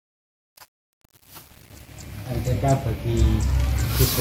namanya MCK bagi siswa